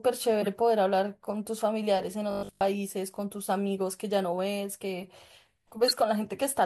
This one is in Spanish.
súper chévere poder hablar con tus familiares en otros países, con tus amigos que ya no ves, que pues con la gente que está